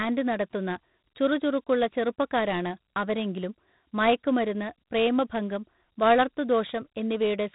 band നടത്തുന്ന ചുറുചുറുക്കുള്ള ചെറുപ്പക്കാരാണ് അവരെങ്കിലും മയക്കുമരുന്ന്, പ്രേമഭംഗം, വളര്‍ത്തുദോഷം എന്നിവയുടെ